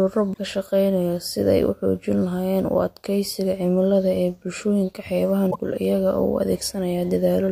Ururo ka shaqeynaya sidii ay u xoojin lahaayeen u adkeysiga cimilada ee bulshooyinka xeebaha nugul iyaga oo adeegsanaya dadaallo